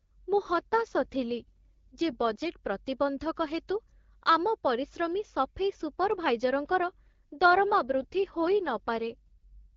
ମୁଁ ହତାଶ ଥିଲି ଯେ ବଜେଟ୍ ପ୍ରତିବନ୍ଧକ ହେତୁ ଆମ ପରିଶ୍ରମୀ ସଫେଇ ସୁପର୍‌ଭାଇଜର୍‌‌ଙ୍କର ଦରମା ବୃଦ୍ଧି ହୋଇନପାରେ।